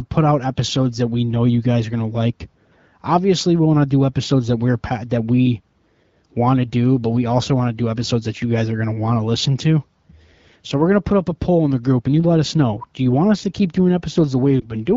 put out episodes that we know you guys are going to like. Obviously, we want to do episodes that we're that we want to do, but we also want to do episodes that you guys are going to want to listen to. So we're going to put up a poll in the group and you let us know. Do you want us to keep doing episodes the way we've been